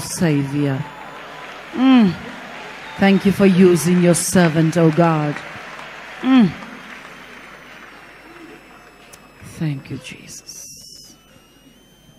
Savior. Mm. Thank you for using your servant, O oh God. Mm. Thank you, Jesus.